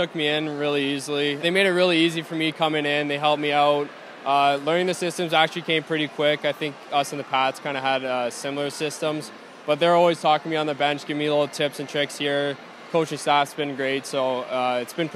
took me in really easily. They made it really easy for me coming in, they helped me out. Uh, learning the systems actually came pretty quick. I think us and the Pats kind of had uh, similar systems but they're always talking to me on the bench, giving me little tips and tricks here. Coaching staff's been great, so uh, it's been